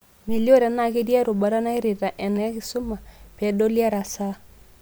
Melio tenaa ketii erubata nairrita enakisuma, peedoli erasaa